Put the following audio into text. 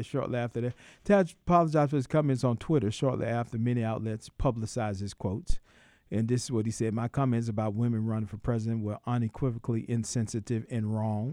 shortly after that. T.I. apologized for his comments on Twitter shortly after many outlets publicized his quotes. And this is what he said My comments about women running for president were unequivocally insensitive and wrong.